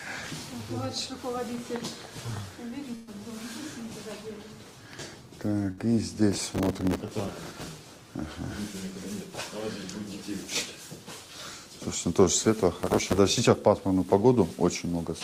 Товарищ руководитель, а Так, и здесь смотрим. Это Точно, ну тоже светло, хорошее. Да сейчас пасмурную погоду очень много